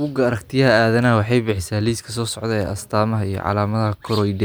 Bugga Aaragtiyaha Aadanaha waxay bixisaa liiska soo socda ee astaamaha iyo calaamadaha Choroideremia.